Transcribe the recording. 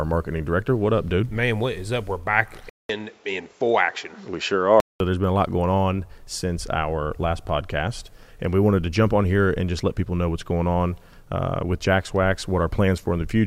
marketing director. What up, dude? Man, what is up? We're back and in full action. We sure are. So there's been a lot going on since our last podcast, and we wanted to jump on here and just let people know what's going on uh, with Jax Wax, what our plans for in the